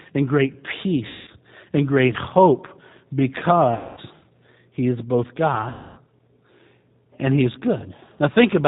and great peace and great hope because he is both God and he is good. Now, think about